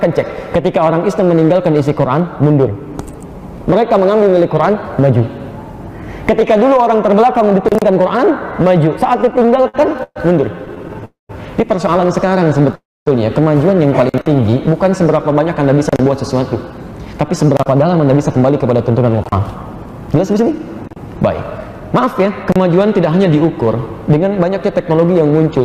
cek. Ketika orang Islam meninggalkan isi Quran, mundur. Mereka mengambil nilai Quran, maju. Ketika dulu orang terbelakang diturunkan Quran, maju. Saat ditinggalkan, mundur. Tapi persoalan sekarang sebetulnya, kemajuan yang paling tinggi bukan seberapa banyak Anda bisa membuat sesuatu, tapi seberapa dalam Anda bisa kembali kepada tuntunan lokal. Jelas di sini? Baik. Maaf ya, kemajuan tidak hanya diukur dengan banyaknya teknologi yang muncul.